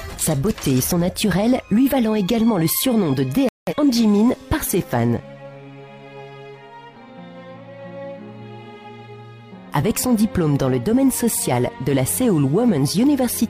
Sa beauté et son naturel lui valant également le surnom de déesse Anjimin par ses fans. Avec son diplôme dans le domaine social de la Seoul Women's University,